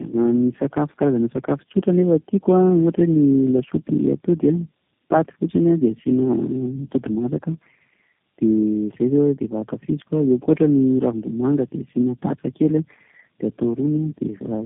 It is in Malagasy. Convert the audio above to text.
Ny sakafo karazana sakafo tsotra nefa tiako an, dia ny lasopy atody an, paty fotsiny an dia asina atody masaka an, otran'izay zao dia efa ankafiziko, eo koa zao ny ravimbomanga dia asina patsa kely an dia atao rony, dia efa